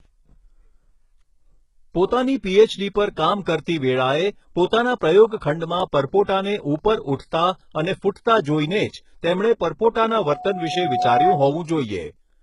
પોતાની પીએચડી પર કામ કરતી વેળાએ, પોતાના પ્રયોગ ખંડમાં પરપોટાને ઉપર ઉઠતા અને ફૂટતા જોઈને જ તેમણે પરપોટાના વર્તન વિશે વિચાર્યુ હોવું જોઈએ.